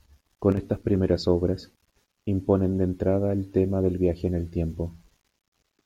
Con estas primeras obras, imponen de entrada el tema del viaje en el tiempo.